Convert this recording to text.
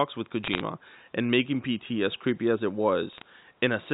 with Kojima and making PT as creepy as it was in a